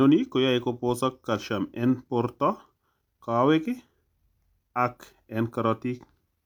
inoni koyoe koposok cacium en port al kowek ak en korotik.